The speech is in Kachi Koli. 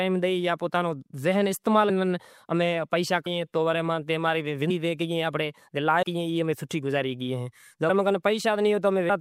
وری مشین ماں